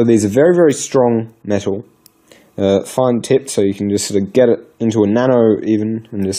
these are very, very strong metal uh, fine tipped so you can just sort of get it into a nano even and just